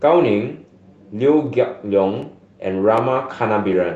Gao Ning Liew Geok Leong and Rama Kannabiran